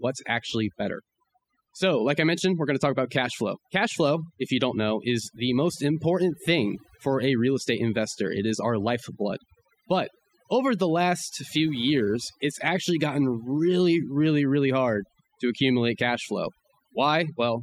what's actually better. So, like I mentioned, we're going to talk about cash flow. Cash flow, if you don't know, is the most important thing for a real estate investor. It is our lifeblood. But over the last few years, it's actually gotten really, really, really hard to accumulate cash flow. Why? Well,